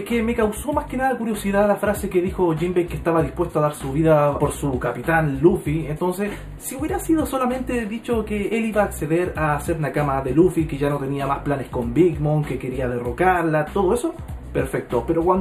que me causó más que nada curiosidad la frase que dijo Jinbei que estaba dispuesto a dar su vida por su capitán Luffy, entonces si hubiera sido solamente dicho que él iba a acceder a ser Nakama de Luffy, que ya no tenía más planes con Big Mom, que quería derrocarla, todo eso, perfecto. Pero cuando